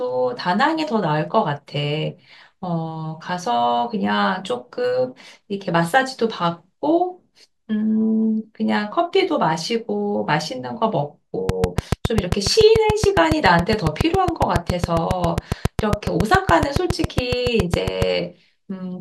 다낭이 더 나을 것 같아. 어, 가서 그냥 조금 이렇게 마사지도 받고, 음, 그냥 커피도 마시고, 맛있는 거 먹고, 좀 이렇게 쉬는 시간이 나한테 더 필요한 것 같아서, 이렇게 오사카는 솔직히 이제, 음,